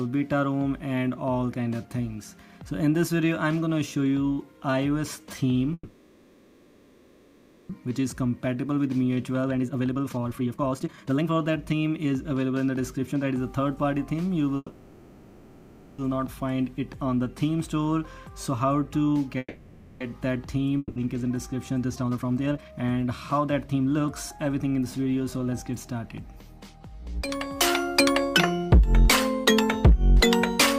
beta ROM and all kind of things so in this video i'm gonna show you ios theme which is compatible with MIUI 12 and is available for free of cost the link for that theme is available in the description that is a third party theme you will not find it on the theme store so how to get that theme link is in description just download from there and how that theme looks everything in this video so let's get started